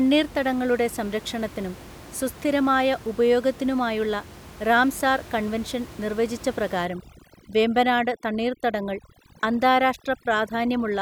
തണ്ണീർത്തടങ്ങളുടെ സംരക്ഷണത്തിനും സുസ്ഥിരമായ ഉപയോഗത്തിനുമായുള്ള റാംസാർ കൺവെൻഷൻ നിർവചിച്ച പ്രകാരം വെമ്പനാട് തണ്ണീർത്തടങ്ങൾ അന്താരാഷ്ട്ര പ്രാധാന്യമുള്ള